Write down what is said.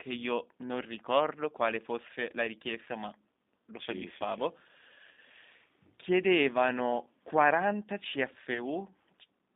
che io non ricordo quale fosse la richiesta, ma lo sì, soddisfavo. Sì, sì. Chiedevano 40 CFU